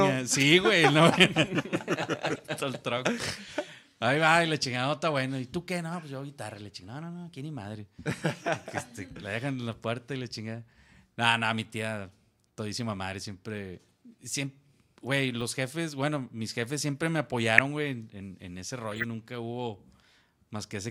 el Sí, güey, el Ahí va, y la chingada, está bueno. ¿Y tú qué? No, pues yo guitarra. Le no, no, no, aquí ni madre. Este, la dejan en la puerta y le chingada. No, no, mi tía, todísima madre, siempre. Siempre, güey, los jefes, bueno, mis jefes siempre me apoyaron, güey, en, en ese rollo. Nunca hubo más que ese